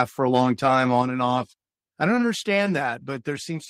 for a long time, on and off. I don't understand that, but there seems